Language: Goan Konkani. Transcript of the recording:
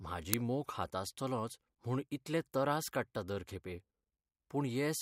म्हाजी मोख हातासतलोंच म्हूण इतले तरास काडटां दर खेपे, पूण येस